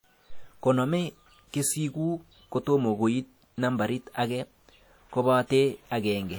koname kesiku kotom koitu nambarit age kobate akenge